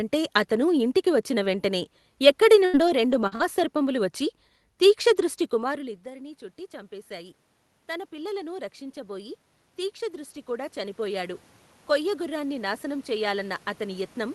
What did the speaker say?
అతను ఇంటికి వచ్చినవెంటనే ఎక్కడినుండో రెండు మహాసర్పములు వచ్చి తీక్షదృష్టి కుమారులిద్దరినీ చుట్టి చంపేశాయి, తన పిల్లలను రక్షించబోయి తీక్షదృష్టి కూడా చనిపోయాడు కొయ్యగుర్రాన్ని నాశనం చెయ్యాలన్న అతని యత్నం